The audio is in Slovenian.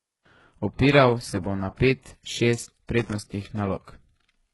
Opiral se bom na pet, šest prednostnih nalog.